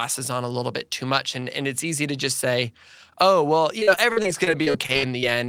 glasses on a little bit too much and and it's easy to just say oh well you know everything's going to be okay in the end